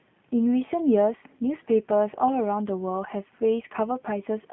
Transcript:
in recent years newspapers all around the world have raised cover prices